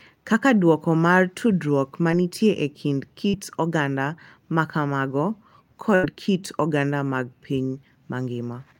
Kaka duoko mar tudruok ma nitie e kind kit oganda ma kamago kod kit oganda mag piny mangima.